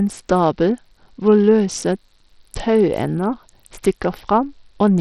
en stabel hvor løse tauender stikker fram, og